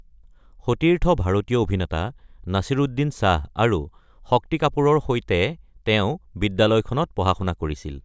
সতীৰ্থ ভাৰতীয় অভিনেতা নাছীৰুদ্দিন শ্বাহ আৰু শক্তি কাপুৰৰ সৈতে তেওঁ বিদ্যালয়খনত পঢ়া-শুনা কৰিছিল।